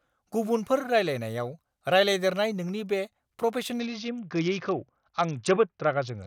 गुबुनफोर रायलायनायाव रायलायदेरनाय, नोंनि बे प्रफेशनेलिज्म गैयैखौ आं जोबोद रागा जोङो!